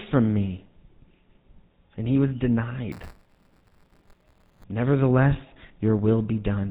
from me. And he was denied. Nevertheless, your will be done,